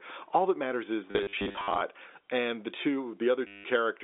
all that matters is that she's hot, and the two the other characters